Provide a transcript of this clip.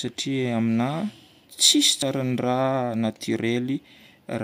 satria aminahy tsisy tsaratsara amin'ny naturely,